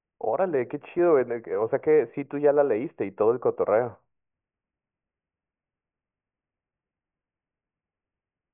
órale, qué chido, güey, de que- O sea que sí, tú ya la leíste y todo el cotorreo.